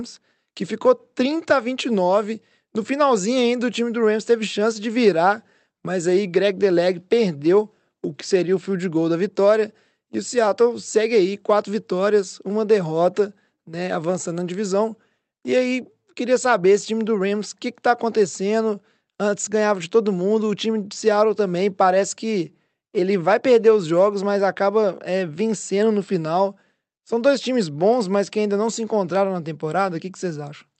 que ficou 30 a 29. No finalzinho ainda, o time do Rams teve chance de virar, mas aí Greg Deleg perdeu o que seria o field goal da vitória. E o Seattle segue aí, quatro vitórias, uma derrota, né, avançando na divisão. E aí, queria saber esse time do Rams, o que está acontecendo? Antes ganhava de todo mundo. O time de Seattle também parece que ele vai perder os jogos, mas acaba é, vencendo no final. São dois times bons, mas que ainda não se encontraram na temporada. O que, que vocês acham?